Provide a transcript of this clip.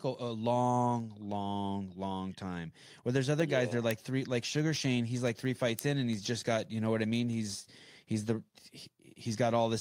a, a long, long, long time. Where there's other guys, yeah. they're like three, like Sugar Shane. He's like three fights in, and he's just got, you know what I mean? He's he's the he, has got all this